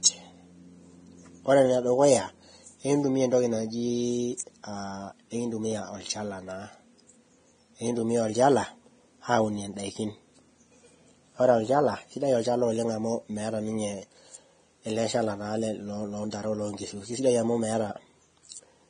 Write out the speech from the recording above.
, ore enedukuya enkitumia entoki naji ,enkimia olchala naa , enkintumia olchala aunie ndaikin, ore olchala sidai olchala oleng amu meeta ninye eleshala lontare oloonkishu , kisidai amu meeta ,